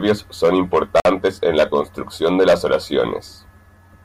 son importantes en la construcción de las oraciones.